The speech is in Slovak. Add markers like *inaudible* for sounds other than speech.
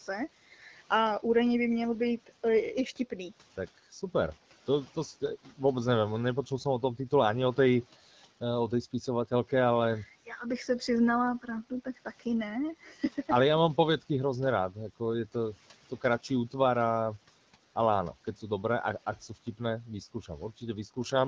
se. A údajně by měl být e, i vtipný. Tak super. To, to ste, vôbec neviem, nepočul som o tom titule ani o tej, e, o tej spisovateľke, ale... Ja bych se přiznala pravdu, tak taky ne. *laughs* ale ja mám poviedky hrozne rád, ako je to, to kratší útvar a... Ale áno, keď sú dobré, a ak sú vtipné, vyskúšam. Určite vyskúšam